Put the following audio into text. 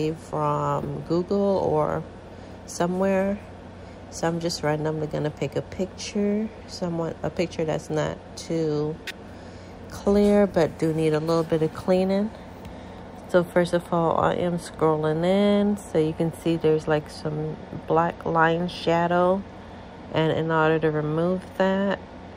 from google or somewhere so i'm just randomly gonna pick a picture somewhat a picture that's not too clear but do need a little bit of cleaning so first of all, I am scrolling in so you can see there's like some black line shadow. And in order to remove that,